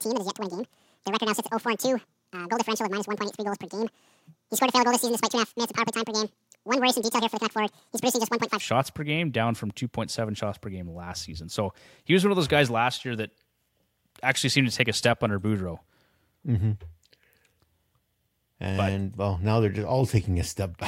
team that has yet to win a game. Their record now sits at 04 and 2, uh, goal differential of minus 1.83 goals per game. He scored to fail a goal this season despite two and a half minutes of power play time per game. One worrisome detail here for the Canuck forward He's producing just 1.5 shots per game, down from 2.7 shots per game last season. So he was one of those guys last year that actually seemed to take a step under Boudreau. Mm-hmm. And but, well, now they're just all taking a step